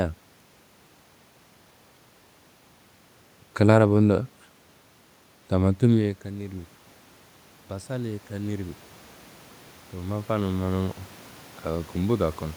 klaro bundo tamatimmi ye kannirimi basalli ye kannirimi kuru mapanum manum awo gumbu gakuno.